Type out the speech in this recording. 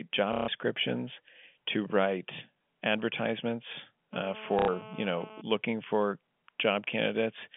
job descriptions, to write advertisements uh, for, you know, looking for job candidates